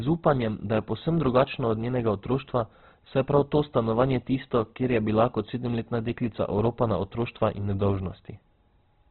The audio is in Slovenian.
Z upanjem, da je povsem drugačno od njenega otroštva, saj je prav to stanovanje tisto, kjer je bila kot sedemletna deklica oropana otroštva in nedolžnosti.